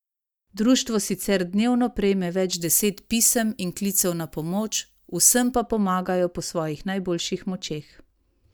Društvo sicer dnevno prejme več deset pisem in klicev na pomoč, vsem pa pomagajo po svojih najboljših močeh.